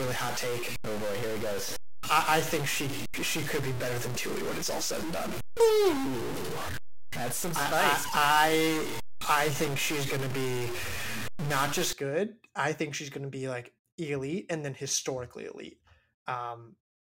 really hot take. Oh boy, here it goes. I, I think she she could be better than Tuohy when it's all said and done. Ooh, that's some spice. I, I, I think she's going to be not just good. I think she's going to be like elite and then historically elite. Um,